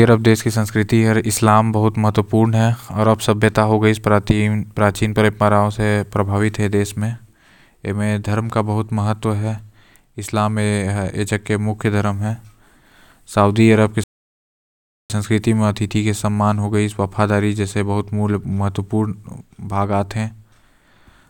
अरेबिया की संस्कृति है ओम इस्लाम बहुत महत्वपूर्ण है। अरब परंपरा हो गइस जो प्राचीन परंपरा से प्रभावित है आऊ धर्म के बहुत महत्व है आऊ इस्लाम यहां के मुख्य धर्म है आऊ एहसान ए यहां कड़ाई भी